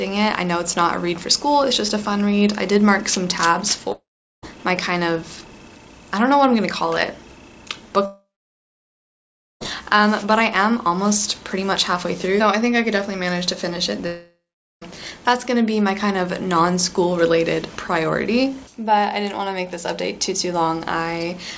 it. I know it's not a read for school, it's just a fun read. I did mark some tabs for my kind of, I don't know what I'm going to call it, Bookish Um, but I am almost pretty much halfway through, so I think I could definitely manage to finish it that's going to be my kind of non-school related priority. But I didn't want to make this update too, too long. I